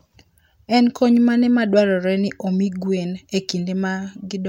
En kony mane madwarore ni omi gwen e kinde ma